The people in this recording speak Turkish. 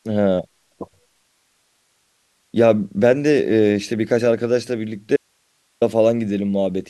Ha. Ya ben de e, işte birkaç arkadaşla birlikte falan gidelim muhabbeti